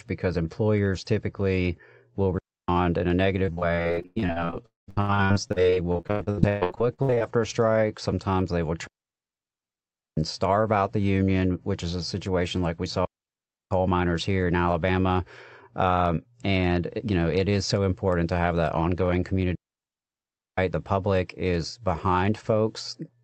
because employers typically will respond in a negative way. You know, sometimes they will come to the table quickly after a strike. Sometimes they will try and starve out the union, which is a situation like we saw coal miners here in Alabama. Um, and you know it is so important to have that ongoing community right, the public is behind folks